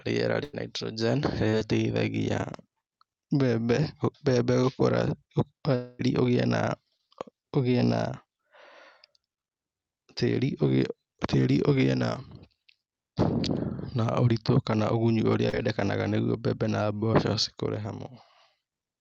rĩera rĩa nitrogen ĩrĩa ĩteithagia tíĩri ugĩe na ũritu kana ũgunyi ũrĩa wendekanaga nĩguo mbembe na mboco cikũre hamwe.